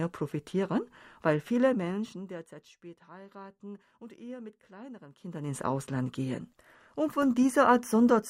profitieren, weil viele Menschen derzeit spät heiraten und eher mit kleineren Kindern ins Ausland gehen. Um von dieser Art